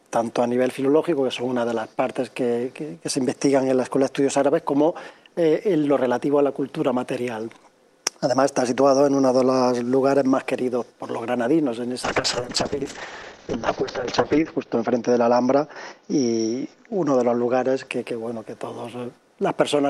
tanto a nivel filológico, que es una de las partes que, se investigan en la Escuela de Estudios Árabes, como eh, en lo relativo a la cultura material. Además está situado en uno de los lugares más queridos por los granadinos, en esa casa del Chapiz, en la Cuesta del Chapiz, justo enfrente de la Alhambra, y uno de los lugares que, que bueno, que todos eh, las personas